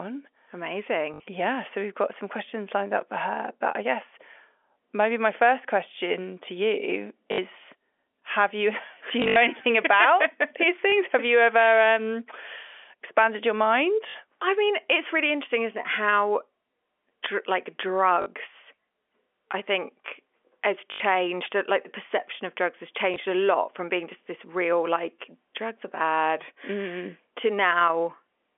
on. Amazing. Yeah. So, we've got some questions lined up for her. But I guess maybe my first question to you is have you, do you know anything about these things? Have you ever um, expanded your mind? I mean, it's really interesting, isn't it? How dr- like drugs, I think, has changed. Uh, like the perception of drugs has changed a lot from being just this real like drugs are bad mm. to now